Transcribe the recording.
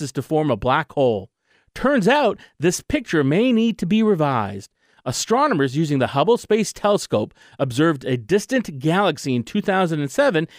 to form a black hole. Turns out this picture may need to be revised. Astronomers using the Hubble Space Telescope observed a distant galaxy in 2007